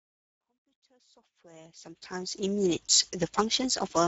Computer software sometimes emulates the functions of a